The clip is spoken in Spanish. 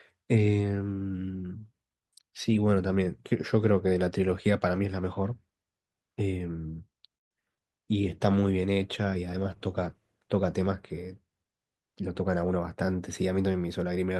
Em, sí, bueno, también. que- Yo creo que de la trilogía para mí es la mejor. em, y está muy bien hecha y además toca, toca temas que lo tocan a uno bastante. Sí, a mí también me hizo lagrimear